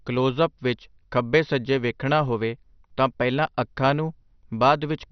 close-up ਵਿਚ ਖੱਬੇ-ਸੱਜੇ ਵੇਖਣਾ ਹੋਵੇ, ਤਾਂ ਪਹਿਲਾਂ ਅੱਖਾਂ ਨੂੰ ਬਾਅਦ ਵਿਚ